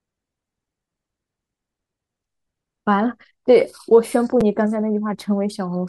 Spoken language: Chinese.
完了，对，我宣布你刚才那句话成为小红